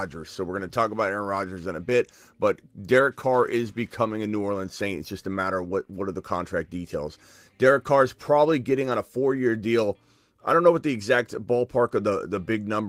Rodgers. So we're going to talk about Aaron Rodgers in a bit, but Derek Carr is becoming a New Orleans Saint. It's just a matter of what, what are the contract details. Derek Carr is probably getting on a four year deal. I don't know what the exact ballpark of the, the big number,